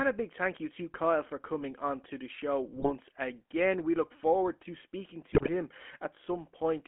a big thank you to Kyle for coming on to the show once again. We look forward to speaking to him at some point